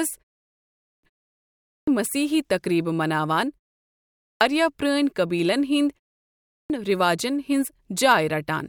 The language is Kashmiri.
مسیحی تقریبہٕ مناوان واریاہ پرٲنۍ قبیلن ہٕنٛدۍ رواجَن ہٕنٛز جاے رَٹان۔